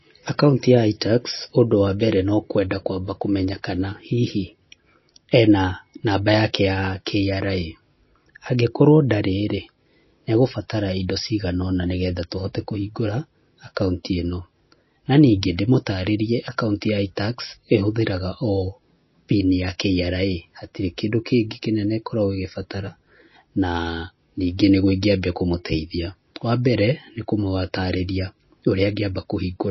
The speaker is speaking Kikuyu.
Akaunti ya itax ũndũ wa mbere, no kwenda kwamba kũmenya kana hihi ena namba yake ya KRA, angĩkorwo ndarĩ-rĩ nĩegũbatara indo cigana ũna nĩgetha ahote kũhingũra akaunti ĩno. Na ningĩ ndĩmũtarĩrie akaunti ta itax ĩhũthĩraga o pini ya KRA, hatirĩ kĩndũ kĩngĩ kĩnene ĩkoragwo ĩgĩbatara, na ningĩ nĩguo ĩngĩambia kũmũteithia. Wambere nĩ kũmũtarĩria ũrĩa angĩamba kũhingũra